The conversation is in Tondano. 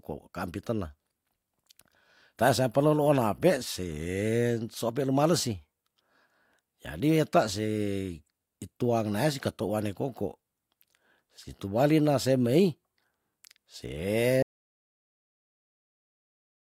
koukou kaampit tena taasa peloloonaape se suape nemanesi jadi weta se tuangna sekatou wane koukou situ walina semei se